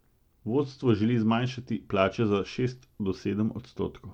Vodstvo želi zmanjšati plače za šest do sedem odstotkov.